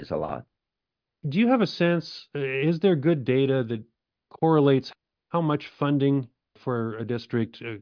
a lot. Do you have a sense? Is there good data that correlates how much funding for a district uh,